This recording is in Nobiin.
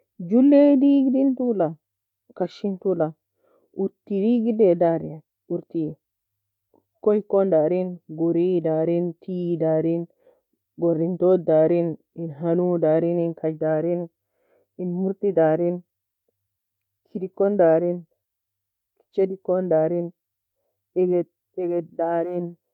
Jullie digidin toula, kashin tuola, urti digidea darin Urtiey, koye ekon darin, Gore darin, Tii darin, Goren toud darin, in Hano darin, in kag darin, in Murti darin, kid ikon darin, kichad ikon darin, egged gged darin,